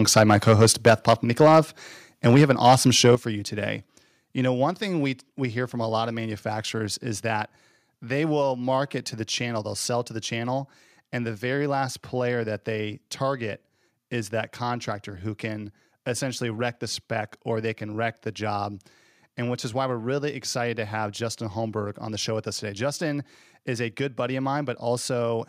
alongside my co host, Beth Popnikolov, and we have an awesome show for you today. You know, one thing we, we hear from a lot of manufacturers is that they will market to the channel, they'll sell to the channel, and the very last player that they target is that contractor who can essentially wreck the spec or they can wreck the job and which is why we're really excited to have Justin Holmberg on the show with us today. Justin is a good buddy of mine, but also